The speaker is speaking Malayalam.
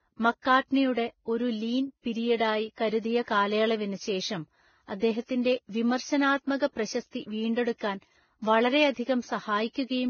മക്കാർട്ട്നിയുടെ ഒരു ലീൻ പീരിയഡായി കരുതിയ കാലയളവിന് ശേഷം അദ്ദേഹത്തിന്റെ വിമർശനാത്മക പ്രശസ്തി വീണ്ടെടുക്കാൻ വളരെയധികം സഹായിക്കുകയും